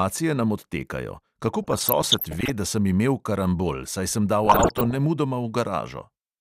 nam odtekajo! kako pa sosed ve, da sem imel karambol, saj sem dal avto nemudoma v garažo?"